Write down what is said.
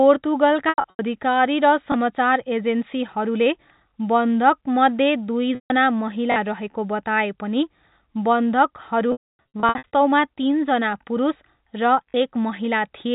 पोर्तुगलका अधिकारी र समाचार एजेन्सीहरूले बन्धकमध्ये दुईजना महिला रहेको बताए पनि बन्धकहरू वास्तवमा तिनजना पुरुष र एक महिला थिए।